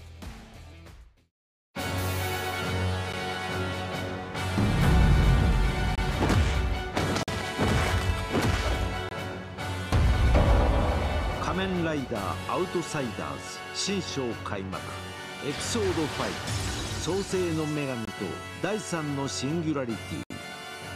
仮面ライダーアウトサイダーズ新章開幕エピソード5創世の女神と第三のシンギュラリティ